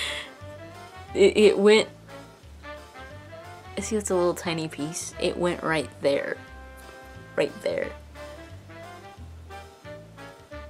it, it went, see it's a little tiny piece. It went right there right there.